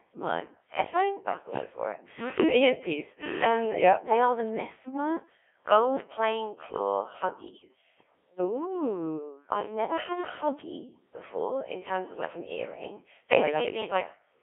my headphone. That's the word for it. What's an earpiece? Um, yeah, they are the Missoma Gold Plain Claw Huggies. Ooh, I've never had a huggy before in terms of like an earring. Oh, Basically, oh, it means them. like